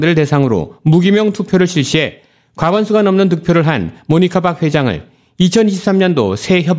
대상으로 무기명 투표를 실시해 과반수가 넘는 득표를 한 모니카 박 회장을 2023년도 새